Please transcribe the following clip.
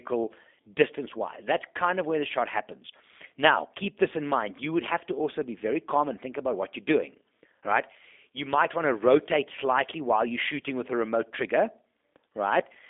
vehicle, distance wise. That's kind of where the shot happens. Now, keep this in mind. You would have to also be very calm and think about what you're doing, right? You might want to rotate slightly while you're shooting with a remote trigger, right?